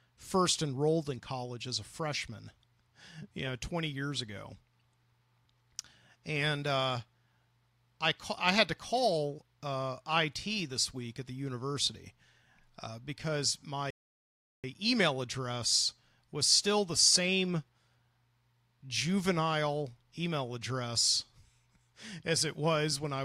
first enrolled in college as a freshman, you know, 20 years ago. And uh, I ca- I had to call uh, IT this week at the university uh, because my email address was still the same juvenile email address as it was when I